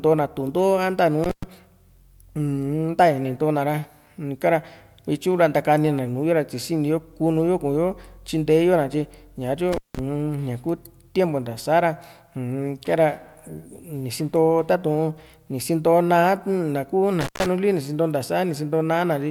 ntona tuntoó a ntanu uu-m ntaña ni nto´na ra ikara vityu ntakqanina nú yo ra vityu tyi sini yo ku´nuyo kuyo tyinte yo na tyi ñatyu uu´n ñaku tiempo nta sá ra uu-n ka´ra ni sinto tatu´n ni sinyo ná´a ná ku na sianuli ni sinto ntasa ni sinto ná´na tyi